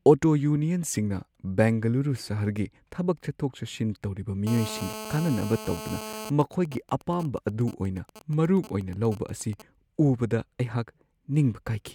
auto ꯌꯨꯅꯤꯌꯟꯁꯤꯡꯅ ꯕꯦꯡꯒꯂꯨꯔꯨ ꯁꯍꯔꯒꯤ ꯊꯕꯛ ꯆꯠꯊꯣꯛ-ꯆꯠꯁꯤꯟ ꯇꯧꯔꯤꯕ ꯃꯤꯑꯣꯏꯁꯤꯡꯒꯤ ꯀꯥꯟꯅꯅꯕ ꯇꯧꯗꯅ ꯃꯈꯣꯏꯒꯤ ꯑꯄꯥꯝꯕ ꯑꯗꯨ ꯑꯣꯏꯅ ꯃꯔꯨꯑꯣꯏꯅ ꯂꯧꯕ ꯑꯁꯤ ꯎꯕꯗ ꯑꯩꯍꯥꯛ ꯅꯤꯡꯕ ꯀꯥꯏꯈꯤ